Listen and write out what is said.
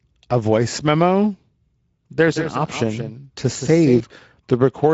a voice memo, there's an option to save the recording